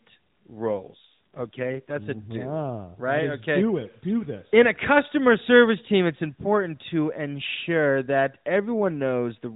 roles. Okay, that's a mm-hmm. do, yeah, right? Okay, do it, do this. In a customer service team, it's important to ensure that everyone knows the